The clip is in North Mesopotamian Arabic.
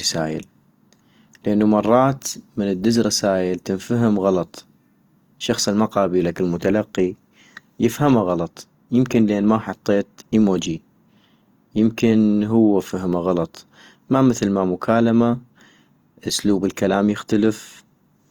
رسايل - لانو مرات من ادز رسايل تنفهم غلط، الشخص الي قدامك المتلقي، يفهما غلط، يمكن لان ما حطيت ايموجي، يمكن هو فهما غلط، ما مثل ما مكالمة، اسلوب الكلام يختلف،